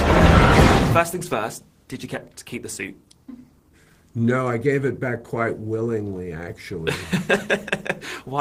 First things first, did you get keep the suit? No, I gave it back quite willingly, actually. Why?